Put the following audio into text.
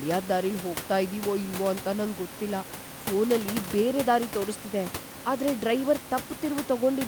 ಸರ್ಯಾದ್ ದಾರಿಲಿ ಹೋಗ್ತಾ ಇದೀವೋ ಇಲ್ವೋ ಅಂತ ನಂಗೊತ್ತಿಲ್ಲ. ಫೋನಲ್ಲಿ ಬೇರೆ ದಾರಿ ತೋರಿಸ್ತಿದೆ, ಆದ್ರೆ ಡ್ರೈವರ್ ತಪ್ಪು ತಿರುವು ತಗೊಂಡಿದಾನೆ.